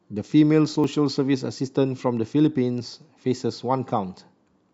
the female social service assistant from the Philippines faces one count